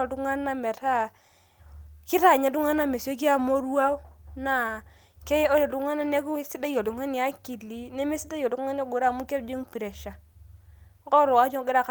iltunganak metaa ,kitaa ninye iltunganak mesioki amoruau naa keretoki iltunganak niaku isidai oltungani akili. nemesidai oltungani ogoro amu kejing pressure. ore oltungani ogira ake